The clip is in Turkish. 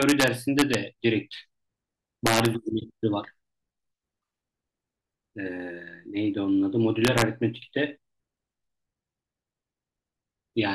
teori dersinde de direkt bariz bir geçişi var. Ee, neydi onun adı? Modüler aritmetikte yani